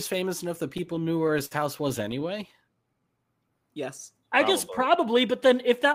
was famous enough that people knew where his house was anyway? Yes. I guess probably. but then if that